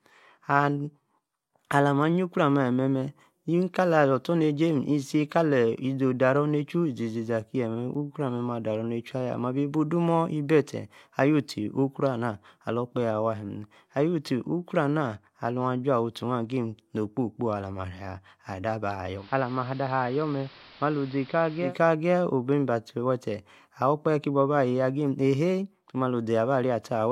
ann ala-ma-ayi-ukro ama-ali-me me, nikala ostornejie, isi-ka-ee izi odaronachu, ize-za kie mee, ukro-amme, ama-adaronenchu, ayaa ma-bi buu domuu ebi-etie, awutie ukro anaa, ala-okpahe awaa alim-mee, ayutie, ukro awaa, alu-ajua-utie, agim-mee no-okpo-kpo, elami-ade aba-ayor ne, ala, ma ade alaa, ayor mee, maah nu-zi-ka-ageyi obim baa chee wee ettie, okpahe-tie-bua-ba-aye, agim ehee. malu-ize aba-ratim-awa